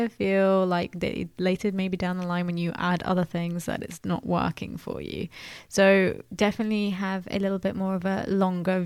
of feel like later maybe down the line when you add other things that it's not working for you so definitely have a little bit more of a longer